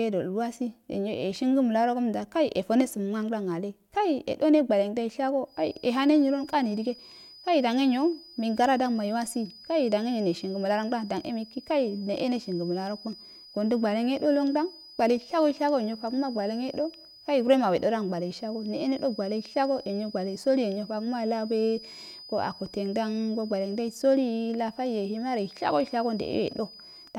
el wabi enyo e shingə əlarrogoəmda yefone samanga ngadan ale yedone gwalengdan shago ai. yedone gwalengangdan shago hai ye hane nyrolnkani dige hai dan enyo men gara dan maiwshi hai dom enyo neshigo məlarangdan hai dan migi ne shingə məlarongdan wrede wegigi weshingə məlarokun gondə gwalen yedo lengdan gwalen shaga shago enyotaga ma gwalen yedo kai nureuna wedodan gwehenghasa ne e nedo gwaleto hasa enyo togama gwale sali enyofogama labaye so akal ngadan so gwaleng dan soli lafaiye him aryenshaso shago nde uwe yedo dane